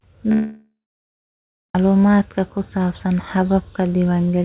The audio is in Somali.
macluumaadka ku saabsan hababka diiwaangelinta.